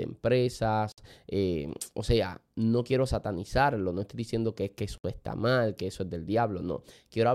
empresas, eh, o sea, no quiero satanizarlo, no estoy diciendo que, eso está mal, que eso es del diablo, no. Quiero